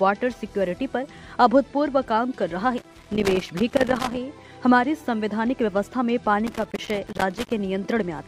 water security पर अभूतपूर्व काम कर रहा है निवेश भी कर रहा है हमारी संवैधानिक व्यवस्था में पानी का विषय राज्य के नियंत्रण में आता